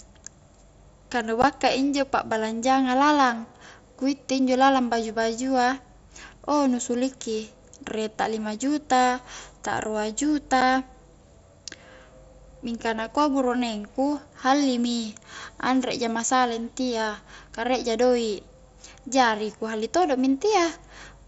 ka nu bakka injo pa'balanjanga lalang ku utte injo lalang baju-bajua ou nu sulikki riek ta lima juta, ta rua juta mingka nakua burukneng ku halli mi anre ja masalah intia ka riek ja doik jari ku halli todo' mi intia,